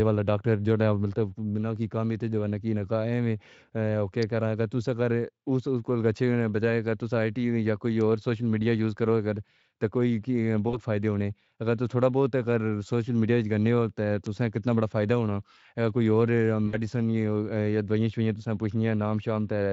والا دکٹر جو نہ مطلب نہ کی نہ کا ایوین اؤ کے اگر توساں غر اُسا کول چھیڑنے بجائے ائی ٹی یا کوئی اور سوشل میڈیا یوز کرو تو بہت فائدے ہونے ہیں گر تو تھوڑا بہت سوشل میڈیا تے تساں کتنا بڑا فائدہ ہونا یا کوئی اور میڈیسن یار دوائیاں شویا ں تساں پوچھنی ہے نام شام تے۔